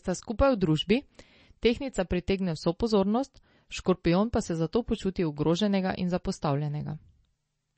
sta skupaj v družbi, tehtnica pritegne vso pozornost, škorpijon pa se zato počuti ogroženega in zapostavljenega.